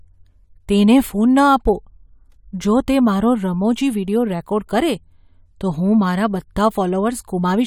તેને ફોન ન આપો. જો તે મારો રમૂજી વીડિયો રેકોર્ડ કરે, તો હું મારા બધા ફોલોઅર્સ ગુમાવી